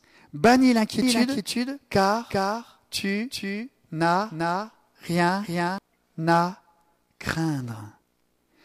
bannis l'inquiétude, car tu n'as rien à craindre.